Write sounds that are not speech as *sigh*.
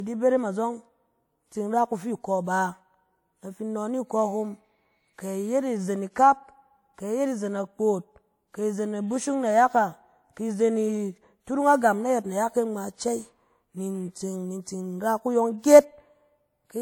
di berem azɔng, in tsin ra kufi kɔ bá. Na fin no ni kɔ hom, *noise* kɛ yet izen ikap kɛ yet izen gboot kɛ izen i bushung nayak e, kɛ izen iturung agam nayɛt nayak ngma cɛy, ni in tsin ra kuyɔng e gyet. Ki